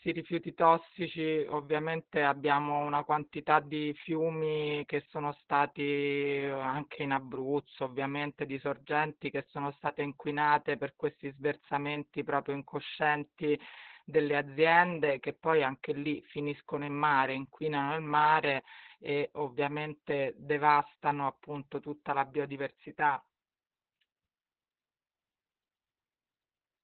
i rifiuti tossici, ovviamente abbiamo una quantità di fiumi che sono stati eh, anche in Abruzzo, ovviamente, di sorgenti che sono state inquinate per questi sversamenti proprio incoscienti delle aziende, che poi anche lì finiscono in mare, inquinano il mare e ovviamente devastano appunto tutta la biodiversità.